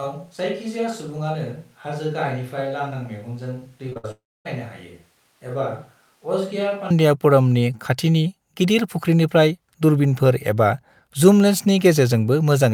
जायखिजाया सुबुङानो हाजो गाहायनिफ्राय लांदां मेगनजों दैबाज्रुमखौ नायनो हायो, एबा अजगियापांडियापुरमनि खाथिनि गिदिर फुख्रिनिफ्राय दूर्बिनफोर एबा जुम लेन्सनि गेजेरजोंबो मोजाङै